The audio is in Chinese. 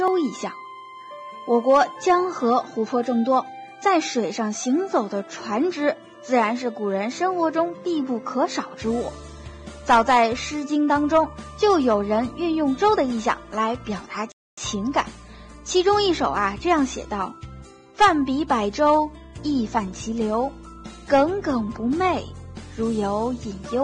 舟意象。我国江河湖泊众多，在水上行走的船只，自然是古人生活中必不可少之物。早在《诗经》当中，就有人运用舟的意象来表达情感。其中一首啊，这样写道：“泛彼百舟，亦泛其流。耿耿不寐，如有隐忧。